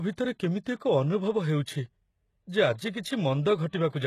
ଭିତରେ କେମିତି ଏକ ଅନୁଭବ ହେଉଛି, ଯେ ଆଜି କିଛି ମନ୍ଦ ଘଟିବାକୁ